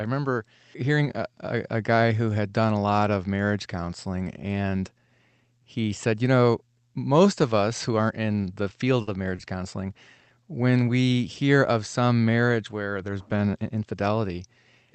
remember hearing a, a, a guy who had done a lot of marriage counseling, and he said, you know, most of us who aren't in the field of marriage counseling, when we hear of some marriage where there's been infidelity,